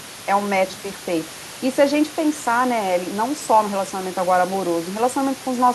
é um match perfeito. E se a gente pensar, né, Ellen, não só no relacionamento agora amoroso, no relacionamento com os nossos